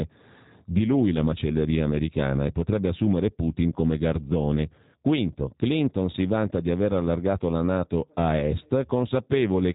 di lui la macelleria americana e potrebbe assumere Putin come garzone. Quinto, Clinton si vanta di aver allargato la Nato a est, consapevole